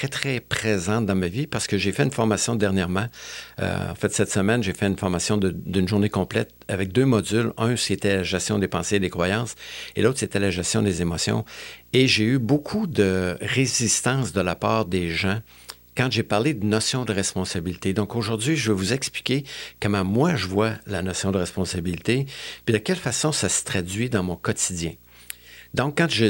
très présente dans ma vie parce que j'ai fait une formation dernièrement. Euh, en fait, cette semaine, j'ai fait une formation d'une journée complète avec deux modules. Un, c'était la gestion des pensées et des croyances et l'autre, c'était la gestion des émotions. Et j'ai eu beaucoup de résistance de la part des gens quand j'ai parlé de notion de responsabilité. Donc aujourd'hui, je vais vous expliquer comment moi je vois la notion de responsabilité, puis de quelle façon ça se traduit dans mon quotidien. Donc quand je